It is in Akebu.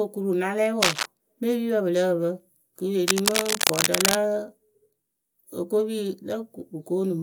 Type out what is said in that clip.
po kuru na lɛ wǝǝ mɨ epipǝ pɨ lǝh pǝ kɨ pɨ pe ri mɨ vɔɖǝ lǝǝ. okopi lǝ pɨ koonu